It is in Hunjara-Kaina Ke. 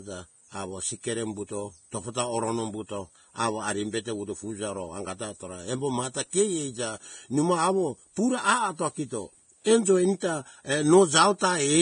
eraja awo sikere umbuto tofota oro no buto awo arimbeto wuto fujaro angata tora embo mata ke eija numo awo pura ah ata kito enjo nita err no jau ta